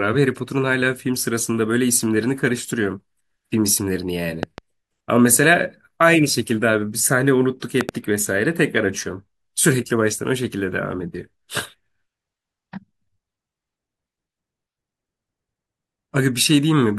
abi. Harry Potter'ın hala film sırasında böyle isimlerini karıştırıyorum. Film isimlerini yani. Ama mesela aynı şekilde abi bir sahne unuttuk ettik vesaire tekrar açıyorum. Sürekli baştan o şekilde devam ediyor. Aga bir şey diyeyim mi?